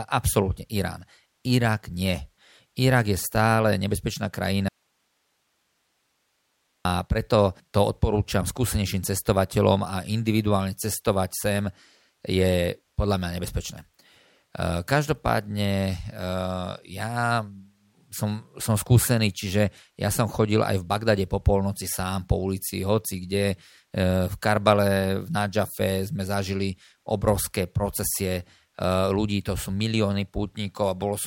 absolútne Irán. Irak nie. Irak je stále nebezpečná krajina, a preto to odporúčam skúsenejším cestovateľom a individuálne cestovať sem je podľa mňa nebezpečné. Eh, každopádne eh, ja som, som skúsený, čiže ja som chodil aj v Bagdade po polnoci sám, po ulici, hoci kde. Eh, v Karbale, v Nadžafe sme zažili obrovské procesie ľudí, to sú milióny pútnikov a bol som